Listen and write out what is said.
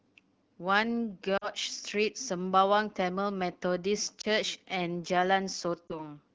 One George Street Sembawang Tamil Methodist Church and Jalan Sotong